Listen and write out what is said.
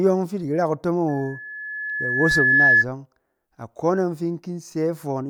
Iyɔng fi i di ki ra kutomong awo, da wosong ina azɔng. Akone fi in ki sɛ ifɔn,